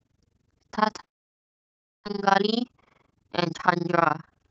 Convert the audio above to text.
Tata Pingali and Chandra